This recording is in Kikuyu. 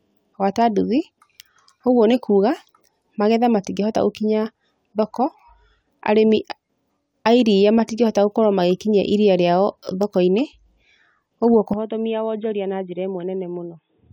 gwata nduthi, uguo nĩkuga magetha matingĩhota gũkinya thoko, arĩmi a iria matingĩhota gũkorwo magĩkinyia iria rĩao thoko-inĩ, ũguo kũhotomia wonjoria na njĩra ĩmwe nene mũno.